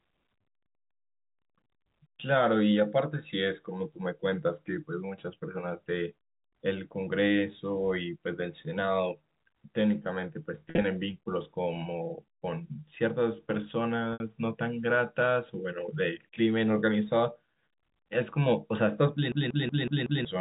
Claro, y aparte si es como tú me cuentas que pues muchas personas de el Congreso y pues del Senado técnicamente pues tienen vínculos como con ciertas personas no tan gratas o bueno, del crimen organizado, es como, o sea, estás blindando personas.